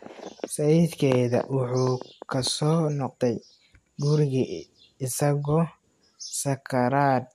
Sayidkeeda wuxuu ku soo noqday gurigii isagoo sakhraansan